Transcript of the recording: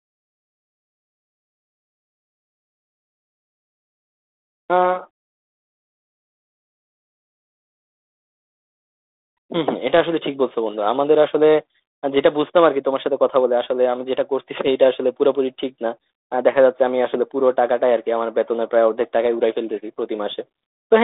আহ হম হম, এটা আসলে ঠিক বলছো বন্ধু আমাদের আসলে যেটা বুঝতাম আর কি তোমার সাথে কথা বলে আসলে আমি যেটা করতেছি এটা আসলে পুরোপুরি ঠিক না আহ, দেখা যাচ্ছে আমি আসলে পুরো টাকাটাই আর কি আমার বেতনের প্রায় অর্ধেক টাকাই উড়াই ফেলতেছি প্রতি মাসে তো